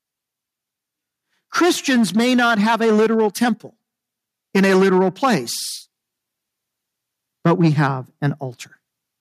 Christians may not have a literal temple in a literal place, but we have an altar.